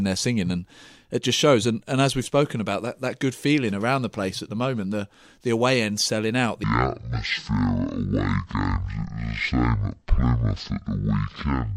there singing and it just shows. And, and as we've spoken about, that, that good feeling around the place at the moment, the, the away end selling out, the atmosphere at away games. It was the same at Plymouth at the weekend.